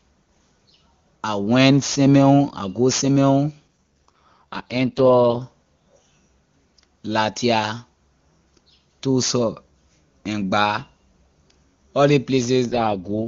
I went semenhom I go semenhum I enter latia toso and gbah all ley places la I go